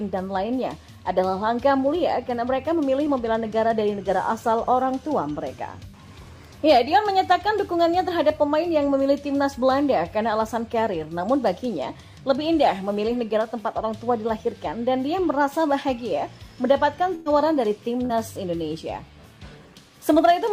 dan lainnya adalah langkah mulia karena mereka memilih membela negara dari negara asal orang tua mereka. Ya, Dion menyatakan dukungannya terhadap pemain yang memilih timnas Belanda karena alasan karir. Namun baginya, lebih indah memilih negara tempat orang tua dilahirkan dan dia merasa bahagia mendapatkan tawaran dari timnas Indonesia. Sementara itu